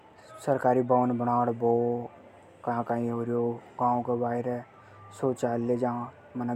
सरकारी भवन बनवाबो। शौचालय